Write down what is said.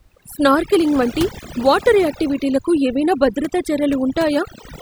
Snorkelling వంటి water యాక్టివిటీలకు ఏవైనా భద్రతా చర్యలు ఉంటాయా?